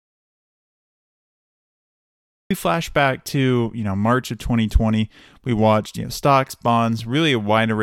we flash back to, you know, March of 2020, we watched, you know, stocks, bonds, really a wide array